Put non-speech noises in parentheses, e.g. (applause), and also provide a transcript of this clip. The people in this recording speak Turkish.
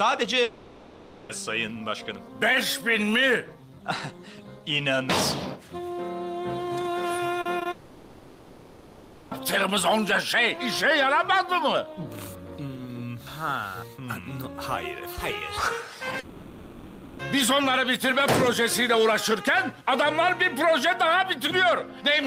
sadece sayın başkanım. 5000 mi? (laughs) İnanız. Yaptığımız onca şey işe yaramadı mı? Hmm. Ha, no, hayır, hayır. Biz onları bitirme projesiyle uğraşırken adamlar bir proje daha bitiriyor. Neymiş